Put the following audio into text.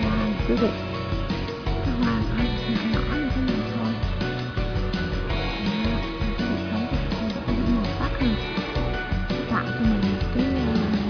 hoa quý vị